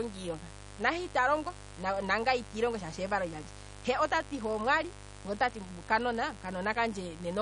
alonge iilonga. nahe ita longo nangaye ite longo shaashi evalo lyandje, ohe otati omwali, okanona kandje nena